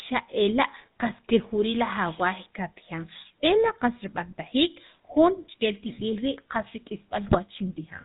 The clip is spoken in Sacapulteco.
xa' ela' qas kirjurij laj awaay katijan ela' qas rib'antajiik jun che li tib'iliil rii' che qas k'isb'al wach xintijan